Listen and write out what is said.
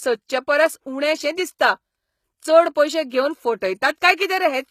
सदचे परस उणेंशें दिसता. चड पयशे घेवन फटयतात काय कितें रे हे